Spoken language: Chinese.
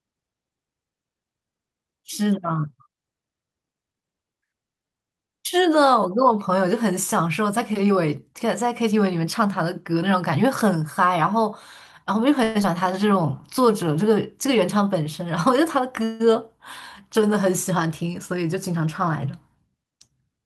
是的，是的，我跟我朋友就很享受在 KTV 在 KTV 里面唱他的歌那种感觉，因为很嗨。然后，然后我就很欢他的这种作者，这个这个原唱本身，然后就他的歌真的很喜欢听，所以就经常唱来着。